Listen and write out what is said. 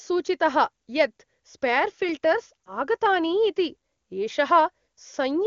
सूचितः यत् spare filters आगतानि इति। एषः